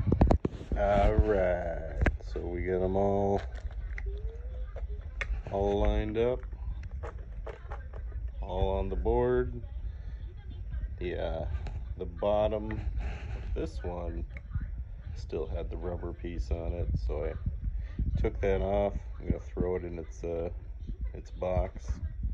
All right, so we get them all, all lined up, all on the board the uh, the bottom of this one still had the rubber piece on it so I took that off I'm gonna throw it in its uh, its box